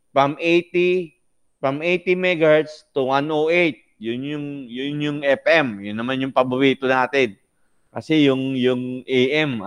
from 80 from 80 MHz to 108. Yun yung yun yung FM, yun naman yung paborito natin. Kasi yung yung AM